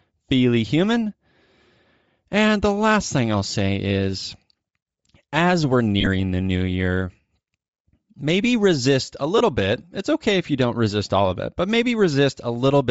feelyhuman. human and the last thing I'll say is as we're nearing the new year, maybe resist a little bit. It's okay if you don't resist all of it, but maybe resist a little